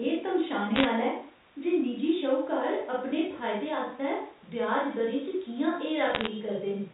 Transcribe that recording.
एह् तमशाने आह्‌ला ऐ जे निजी श्हूकार अपने फायदे आस्तै ब्याज दरें च कि'यां हेराफेरी करदे न।